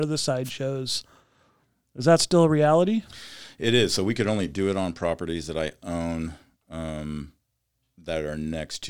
of the sideshows. Is that still a reality? It is. So we could only do it on properties that I own um, that are next